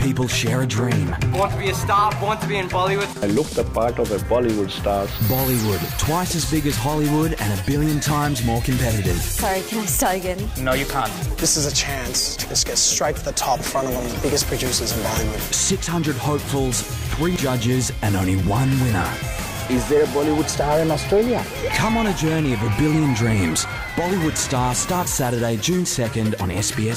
people share a dream. I want to be a star, I want to be in Bollywood. I look the part of a Bollywood star. Bollywood, twice as big as Hollywood and a billion times more competitive. Sorry, can I start again? No, you can't. This is a chance to just get straight to the top front of one of the biggest producers in Bollywood. 600 hopefuls, three judges, and only one winner. Is there a Bollywood star in Australia? Come on a journey of a billion dreams. Bollywood Star starts Saturday, June 2nd on SBS1.